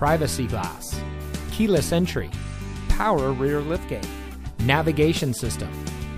privacy glass, keyless entry, power rear liftgate, navigation system,